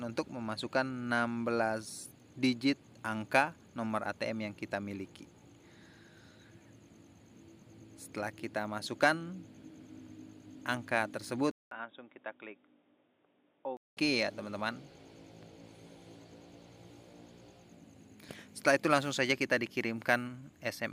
untuk memasukkan 16 digit angka nomor ATM yang kita miliki setelah kita masukkan angka tersebut, langsung kita klik OK ya teman-teman. Setelah itu langsung saja kita dikirimkan SMS